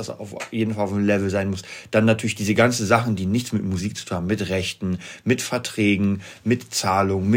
das auf jeden Fall auf einem Level sein muss. Dann natürlich diese ganzen Sachen, die nichts mit Musik zu tun haben, mit Rechten, mit Verträgen, mit Zahlungen,